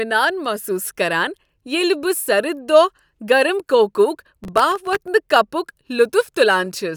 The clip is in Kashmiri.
اطمینان محسوس کران ییٚلہ بہٕ سرد دۄہ گرم کوکٕک بہہ وۄتھونہ کپک لطف تلان چھ۔